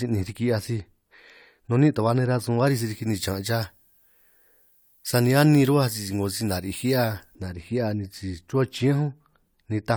'ninj riki 'hiaj sij, nun nin'in' ta ba nej rasun arij si riki ni chiñan' chaj, sani anin ruhuaj sisi 'ngo si nari' ki'hia nari' ki'hia ni si rruhua chiñán unj, nitaj